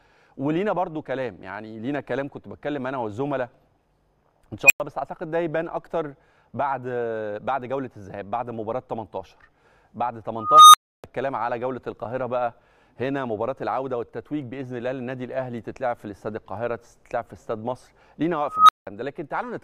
ولينا برضو كلام يعني لينا كلام كنت بتكلم انا والزملاء ان شاء الله بس اعتقد ده يبان اكتر بعد بعد جوله الذهاب بعد مباراه 18 بعد 18 الكلام على جوله القاهره بقى هنا مباراه العوده والتتويج باذن الله للنادي الاهلي تتلعب في استاد القاهره تتلعب في استاد مصر لينا واقفه الكلام ده لكن تعالوا